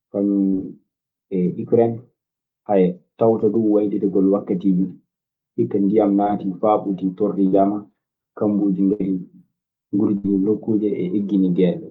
e Ikren tawta duu woytetegol wakkatiiji ɗii. Hikka ndiyan naati faa ɓutii, torlii jamaa. Kammooji ngarii du, mburginii nokkuuje ɗee, eggini geelle.